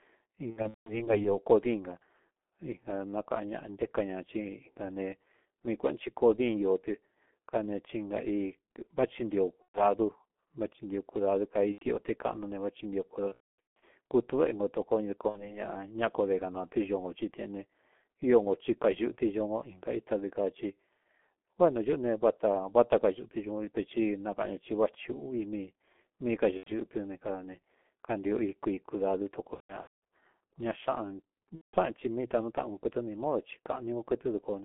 inga ne dií nga iō codin na ina nakaꞌn ña nté ka ña í ina ne mii kueꞌen ti codin iō tɨ kane ina ī váthi ntio kudadú váci ntio kūdadu ka iti o te kaꞌnu ne váchi ntio kūda kutu váꞌ éngo toko ñadoko ñaꞌa ñáꞌa ko de gāna tɨ́ ñongō citꞌen ne io ngō tí kaxɨꞌtɨ ñongo īnga itadɨɨ kaa i o éno ñuꞌu ne váta váta kaxɨꞌɨtɨ ñuún veti nakaꞌan ña i váꞌ chi úꞌvi míi míi kaxeꞌ ñɨꞌɨ tɨ́ ne kadane kantio iku i kūdadu tokoo ñꞌa xña xáꞌan thi míi tanúu taꞌnku kɨtɨ́ nī módo ki kāꞌni nko kɨtɨ duko